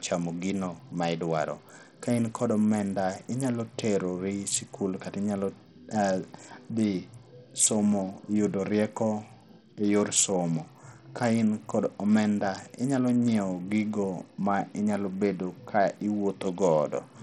chamo gino maidwaro. Kain kod omenda, inyalo terori skul kata inyalo dhi somo yudo rieko e yor somo. Kain kod omenda, inyalonyiewo gigo ma inyalo bedo ka iwuothogodo